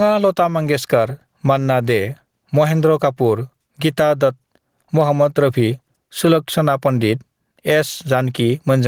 Lata Mangeshkar, Manna De, Mahendra Kapoor, Geeta Dutt, Mohammed Rafi, Sulakshana Pandit, S Janaki